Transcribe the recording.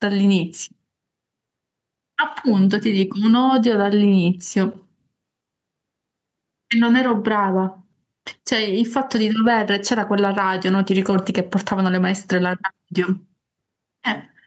dall'inizio. Appunto, ti dico, un odio dall'inizio e non ero brava. Cioè, il fatto di dover, c'era quella radio, no? Ti ricordi che portavano le maestre la radio? Eh,